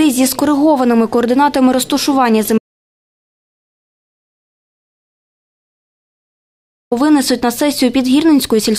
зі скоригованими координатами розташування земельної винесуть на сесію Підгірненської